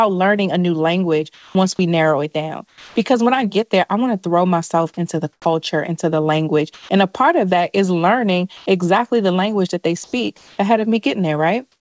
learning a new language once we narrow it down. Because when I get there, I want to throw myself into the culture, into the language. And a part of that is learning exactly the language that they speak ahead of me getting there, right?